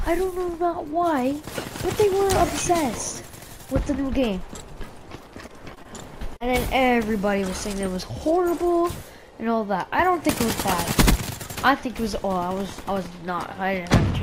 I don't know about why, but they were obsessed with the new game. And then everybody was saying it was horrible and all that. I don't think it was bad. I think it was. Oh, I was. I was not. I didn't have a